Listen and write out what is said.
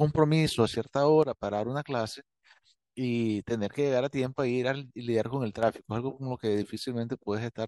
compromiso a cierta hora para dar una clase y tener que llegar a tiempo a ir al- y lidiar con el tráfico. Es algo con lo que difícilmente puedes estar